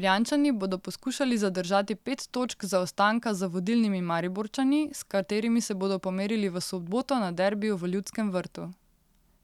Ljubljančani bodo poskušali zadržati pet točk zaostanka za vodilnimi Mariborčani, s katerimi se bodo pomerili v soboto na derbiju v Ljudskem vrtu.